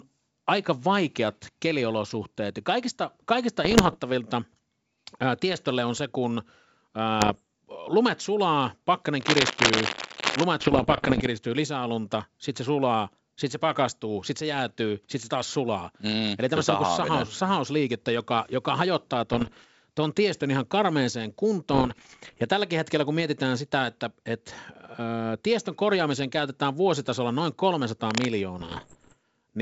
aika vaikeat keliolosuhteet. Ja kaikista, kaikista inhottavilta ää, tiestölle on se, kun ää, lumet sulaa, pakkanen kiristyy, lumet sulaa, pakkanen kiristyy, lunta, sitten se sulaa, sitten se pakastuu, sitten se jäätyy, sitten se taas sulaa. Mm, Eli tämmöistä niinku sahaus, sahausliikettä, joka, joka hajottaa ton – tuon tiestön ihan karmeeseen kuntoon. Ja tälläkin hetkellä, kun mietitään sitä, että, että ö, tiestön korjaamiseen käytetään vuositasolla noin 300 miljoonaa,